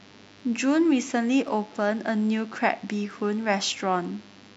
June recently opened a new Crab Bee Hoon restaurant